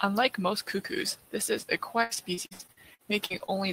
Unlike most cuckoos, this is a quiet species, making only